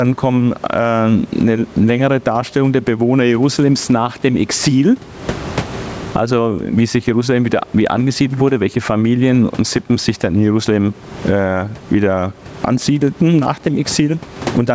Dann kommt äh, eine längere Darstellung der Bewohner Jerusalems nach dem Exil. Also wie sich Jerusalem wieder wie angesiedelt wurde, welche Familien und Sippen sich dann in Jerusalem äh, wieder ansiedelten nach dem Exil. Und